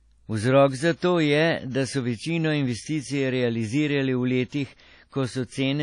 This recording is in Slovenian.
Vzrok za to je, da so večino investicij realizirali v letih, ko so cene